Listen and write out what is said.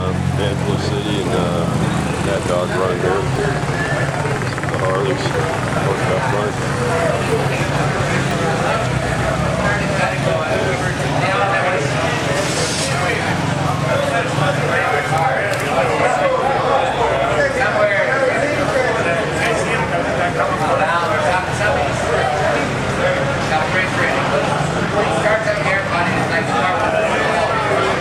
Angelo City, and uh, that dog running here. The Harleys, worked up front.